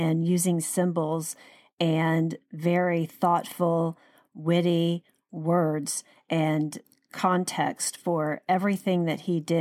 and using symbols and very thoughtful, witty words and context for everything that he